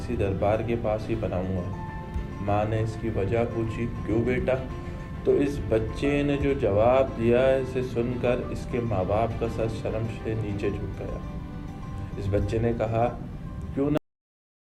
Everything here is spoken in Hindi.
किसी दरबार के पास ही बनाऊंगा माँ ने इसकी वजह पूछी क्यों बेटा तो इस बच्चे ने जो जवाब दिया इसे सुनकर इसके माँ बाप का सर शर्म से नीचे झुक गया इस बच्चे ने कहा क्यों जब